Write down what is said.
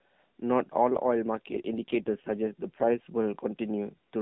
not all oil market indicators suggest the price will continue to